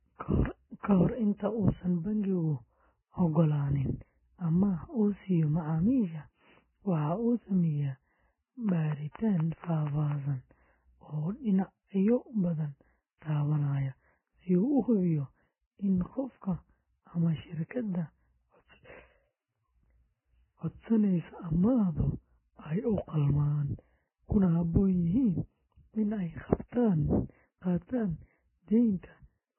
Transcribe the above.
Ka hor inta uusan bangigu oggolaanin amaah uu siiyo macaamiishiisa, waxa uu sameeyaa baaritaan faahfaahsan oo dhinacyo badan taabanaya si uu u hubiyo in qofka ama shirkadda codsanaysa amaahdu ay u qalmaan, kuna habboon yihiin in ay qaataan deynta